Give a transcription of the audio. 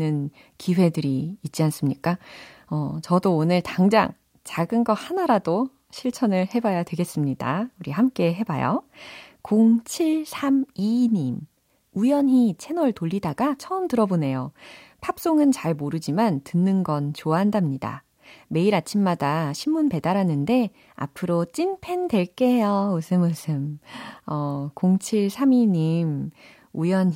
기회들이 있지 않습니까? 어, 저도 오늘 당장 작은 거 하나라도 실천을 해봐야 되겠습니다. 우리 함께 해봐요. 0732님. 우연히 채널 돌리다가 처음 들어보네요. 팝송은 잘 모르지만 듣는 건 좋아한답니다. 매일 아침마다 신문 배달하는데 앞으로 찐팬 될게요. 웃음 웃음. 어, 0732님, 우연히